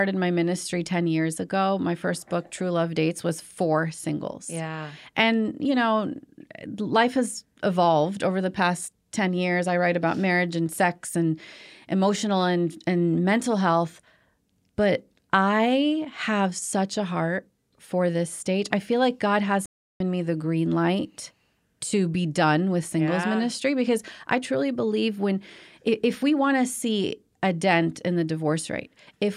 started my ministry 10 years ago, my first book, True Love Dates, was for singles. Yeah. And, you know, life has evolved over the past 10 years. I write about marriage and sex and emotional and, and mental health. But I have such a heart for this stage. I feel like God hasn't given me the green light to be done with singles yeah. ministry because I truly believe when if we want to see a dent in the divorce rate, if